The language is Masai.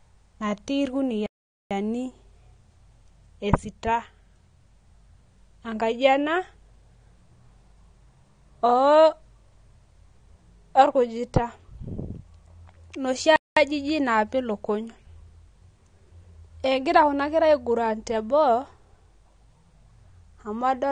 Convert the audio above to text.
natii irkuniani esita enkaji ena oo orkujita noshi ajijik napiki lukuny egira Kuna nkera ainguran teboo amu adol